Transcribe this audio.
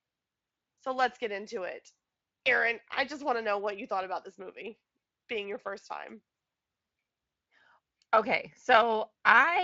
So let's get into it. Aaron, I just want to know what you thought about this movie being your first time. Okay, so I